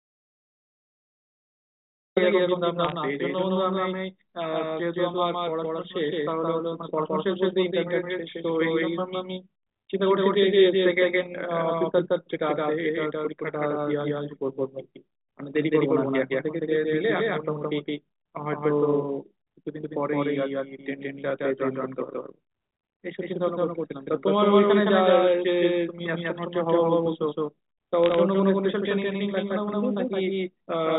এরকম চিন্তা ভাবনা আছে এই জন্য বন্ধু আমি আহ যেহেতু আমার পড়াশোনা শেষ তাহলে হচ্ছে মানে পড়াশোনা শেষ বলতে ইন্টারমিডিয়েট শেষ তো এই জন্য আমি চিন্তা করছি যে এই যে সেকেন্ড অফিসার যেটা আছে এটার পরীক্ষাটা দেওয়া শুরু করবো আর কি মানে দেরি করবো না আর কি এখন থেকে যে দিলে আমি মোটামুটি হয়তো কিছুদিন পরেই আর কি ট্রেনিংটাতে জয়েন করতে পারবো এইসব চিন্তা ভাবনা করতেছিলাম তা তোমার ওইখানে যা যে তুমি অ্যাস্ট্রোনট যে হবা বলতেছো তা ওর জন্য কোনো স্পেশাল ট্রেনিং ট্রেনিং লাগবে না বন্ধু নাকি আহ